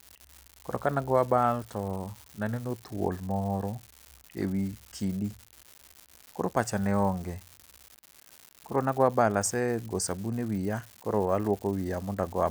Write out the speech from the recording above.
Koro kane agoyo abal to ne aneno thuol moro ewi kidi koro pacha ne onge. Koro ne agoyo abal, ase goyo sabun ewiya, koro aluoko wiya mondo ago